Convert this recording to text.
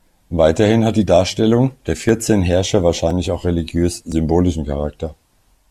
Weiterhin hat die Darstellung der vierzehn Herrscher wahrscheinlich auch religiös-symbolischen Charakter.